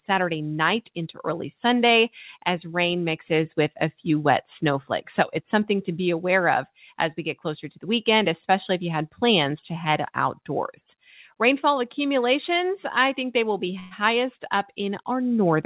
Saturday night into early Sunday as rain mixes with a few wet snowflakes. So it's something to be aware of as we get closer to the weekend, especially if you had plans to head outdoors. Rainfall accumulations, I think they will be highest up in our northern